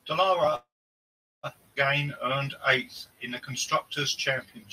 Dallara again earned eighth in the Constructors' Championship.